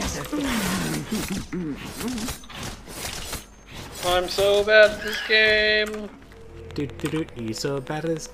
so bad at this game. Do do do. You so bad at this